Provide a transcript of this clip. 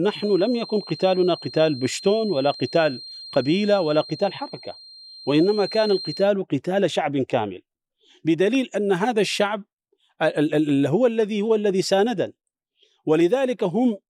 نحن لم يكن قتالنا قتال بشتون ولا قتال قبيله ولا قتال حركه وانما كان القتال قتال شعب كامل بدليل ان هذا الشعب هو الذي هو الذي ساندنا ولذلك هم